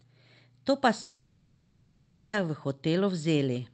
To pa v hotelu vzeli.